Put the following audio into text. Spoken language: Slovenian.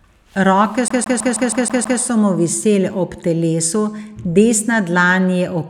Roke so mu visele ob telesu, desna dlan je